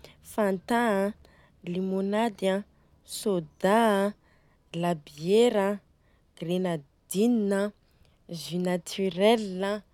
fanta an, limonade an, soda an, labiera an, grenadinina an, jus naturel an.